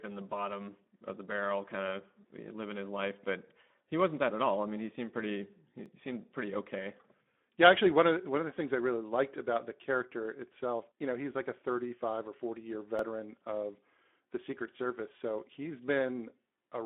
the bottom of the barrel, kind of living his life, but he wasn't that at all. I mean, he seemed pretty he seemed pretty okay. Yeah, actually, one of the, one of the things I really liked about the character itself, you know, he's like a 35 or 40 year veteran of the Secret Service, so he's been